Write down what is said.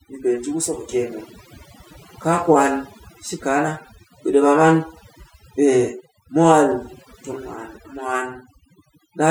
ni pee nji ku so kɨkyeen mun. Kaa kwaan shi kaana, ɓe ɗi ɓam am. Pee mwakal tong maan a mwaan. Ɗaa